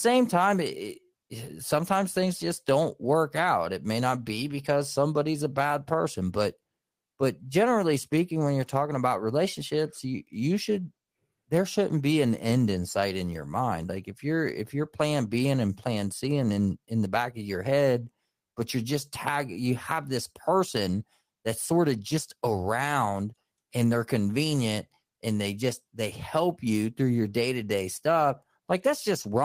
same time it, it, sometimes things just don't work out it may not be because somebody's a bad person but but generally speaking, when you're talking about relationships, you you should there shouldn't be an end in sight in your mind. Like if you're if you're plan B and plan C and in in the back of your head, but you're just tag you have this person that's sort of just around and they're convenient and they just they help you through your day-to-day stuff like that's just